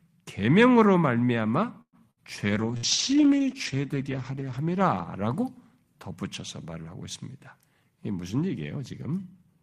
계명으로 말미암아 죄로 심히 죄되게 하려 함이라라고 덧붙여서 말을 하고 있습니다. 이게 무슨 얘기예요, 지금?